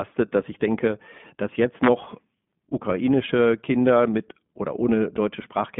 belastet, dass ich denke, dass jetzt noch ukrainische Kinder mit oder ohne deutsche Sprachkenntnisse